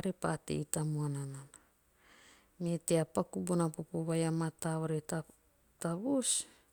repa tei tamuana nana. Me tea paku bona popo vai a mataa ore tavus.